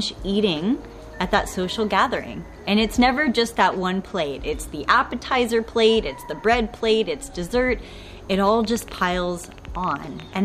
eating at that social gathering. And it's never just that one plate. It's the appetizer plate, it's the bread plate, it's dessert. It all just piles on. And